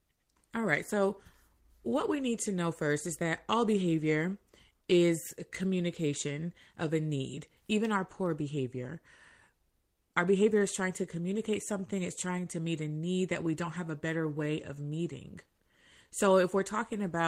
all right, so what we need to know first is that all behavior is communication of a need, even our poor behavior. Our behavior is trying to communicate something, it's trying to meet a need that we don't have a better way of meeting. So, if we're talking about